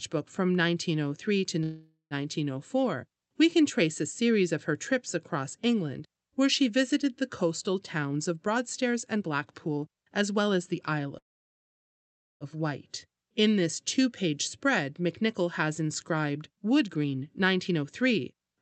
sketchbook from 1903 to 1904, we can trace a series of her trips across England, where she visited the coastal towns of Broadstairs and Blackpool, as well as the Isle of Wight. In this two page spread, McNicol has inscribed Wood Green, 1903,